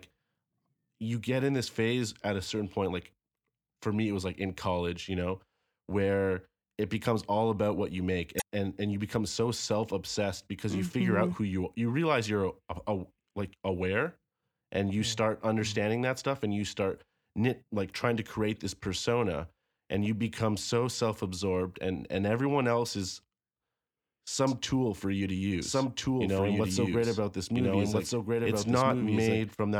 you get in this phase at a certain point, like for me, it was like in college, you know, where it becomes all about what you make and and you become so self-obsessed because you mm-hmm. figure out mm-hmm. who you you realize you're a, uh, a, uh, like aware and you start mm-hmm. understanding that stuff and you start knit like trying to create this persona and you become so self-absorbed and and everyone else is some tool for you to use you know and what's so great about this movie is like it's not made from that